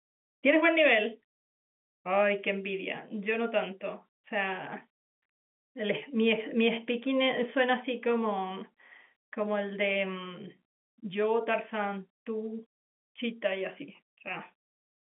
¿Tienes buen nivel? Ay, qué envidia. Yo no tanto. O sea, el es- mi, es- mi speaking eh, suena así como, como el de mm, yo, Tarzán, tú, Chita y así. O sea,